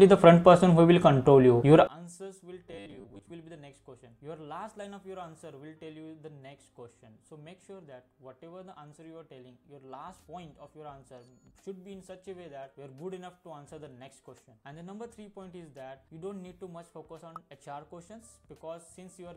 the front person who will control you. Your answers will tell you which will be the next question. Your last line of your answer will tell you the next question. So make sure that whatever the answer you are telling, your last point of your answer should be in such a way that you are good enough to answer the next question. And the number three point is that you don't need to much focus on HR questions because since you are